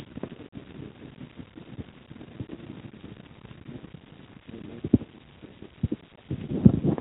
oolewa loolarin ntomoni ile oimiet neilep netorisiote apa ontasati